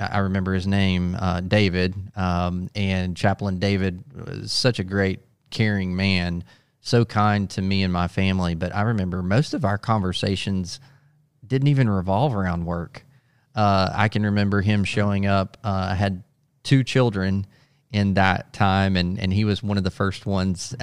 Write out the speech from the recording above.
I remember his name, uh, David, um, and Chaplain David was such a great, caring man, so kind to me and my family. But I remember most of our conversations didn't even revolve around work. Uh, I can remember him showing up. Uh, I had two children in that time, and, and he was one of the first ones